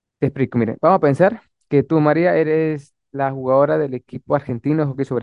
Te explico, mire, vamos a pensar que tú, María, eres la jugadora del equipo argentino de hockey sobre